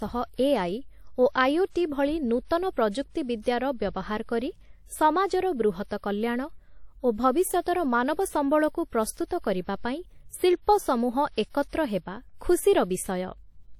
ସହ ଏ.ଆଇ. ଓ ଆଇ.ଓ.ଟି. ଭଳି ନୂତନ ପ୍ରଯୁକ୍ତିବିଦ୍ୟାର ବ୍ୟବହାର କରି, ସମାଜର ବୃହତ କଲ୍ୟାଣ ଓ ଭବିଷ୍ୟତର ମାନବ ସମ୍ବଳକୁ ପ୍ରସ୍ତୁତ କରିବା ପାଇଁ ଶିଳ୍ପ ସମୂହ ଏକତ୍ର ହେବା ଖୁସିର ବିଷୟ ।